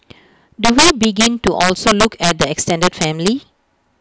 do we begin to also look at the extended family